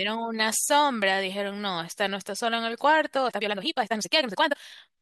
vieron una sombra, dijeron, no, esta no está sola en el cuarto, estás violando hipa, estás no sé qué, que no sé cuánto.